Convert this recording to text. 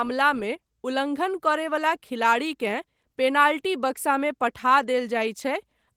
मामलामे उल्लङ्घन करयवला खिलाड़ीकेँ पेनाल्टी बक्सामे पठा देल जायत छै